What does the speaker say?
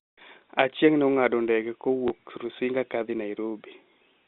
Achieng' ne ong’ado ndege kowuok Rusinga ka dhi Nairobi